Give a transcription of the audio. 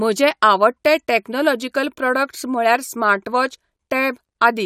म्हजें आवडटें technological products म्हळ्यार स्मार्टवॉच, टॅब आदी.